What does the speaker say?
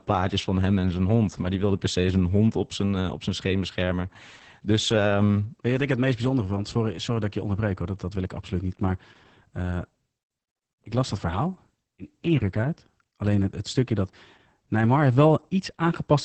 plaatjes van hem en zijn hond. Maar die wilde per se zijn hond op zijn, eh, op zijn schemerschermen. Dus... Um... Weet je ik het meest bijzondere vond? Sorry, sorry dat ik je onderbreek hoor, dat, dat wil ik absoluut niet. Maar eh, ik las dat verhaal in één ruk uit. Alleen het, stukje dat... Neymar heeft wel iets aangepaste